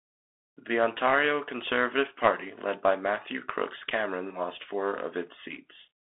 The Ontario Conservative Party, led by Matthew Crooks Cameron lost four of its seats.